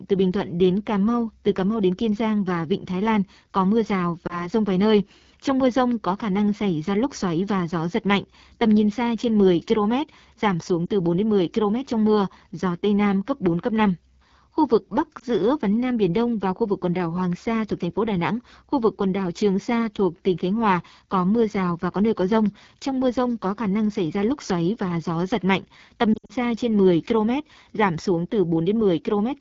từ Bình Thuận đến Cà Mau, từ Cà Mau đến Kiên Giang và Vịnh Thái Lan có mưa rào rông vài nơi. Trong mưa rông có khả năng xảy ra lốc xoáy và gió giật mạnh, tầm nhìn xa trên 10 km, giảm xuống từ 4 đến 10 km trong mưa, gió Tây Nam cấp 4, cấp 5 khu vực Bắc giữa và Nam Biển Đông và khu vực quần đảo Hoàng Sa thuộc thành phố Đà Nẵng, khu vực quần đảo Trường Sa thuộc tỉnh Khánh Hòa có mưa rào và có nơi có rông. Trong mưa rông có khả năng xảy ra lốc xoáy và gió giật mạnh, tầm nhìn xa trên 10 km, giảm xuống từ 4 đến 10 km